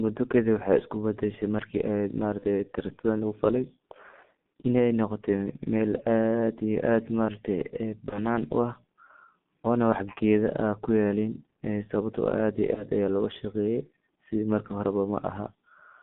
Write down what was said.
mudukadip waxay iskubadashe marke eehed maargte taragtada lagu falin pay noqote Mel ad iyo ad banana u ah one wax geda ah kuyalin ee sababto ah ad iyo ad laogashaqeye sida marka hore aha